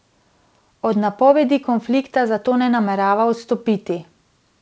Od napovedi konflikta zato ne namerava odstopiti.